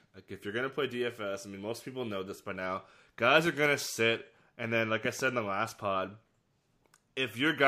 Like if you're gonna play DFS, I mean most people know this by now. Guys are gonna sit, and then like I said in the last pod, if your